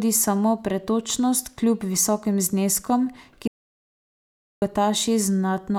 samo pretočnost kljub visokim zneskom, ki bogataši, znatno